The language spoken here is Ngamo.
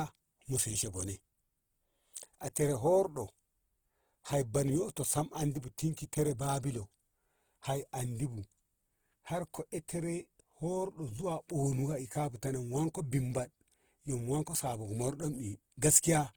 mu sheshe bone a tere howorɗo hai bani yoto sam hamdi bu tin ki tere babilo hai handi bu har ko eh tere howrɗo zuwa ɓonum ka i kafita nan wanko binbad yyo mu wanko sabo yi morɗom i gaskiya